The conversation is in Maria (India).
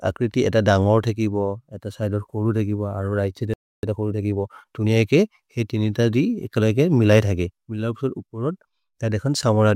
अप्रिति यदु दन्गोर् तेकि बो, यदु सएलोर् होरु तेकि बो, यदु ऐछे तेकि बो। दुनिअ एके हे तिनित दि एकल एके मिलैते हगे। मिलैब् सुर् उपोरोद्, यदु एखन् समोरर्